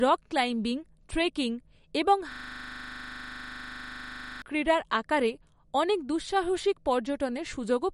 rock climbing, trekking এবং ক্রীড়ার আকারে অনেক দুঃসাহসিক পর্যটনের সুযোগও